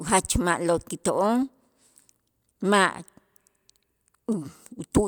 ujach ma'lo' kito'on ma' utu'il.